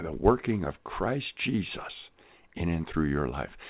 the working of Christ Jesus in and through your life.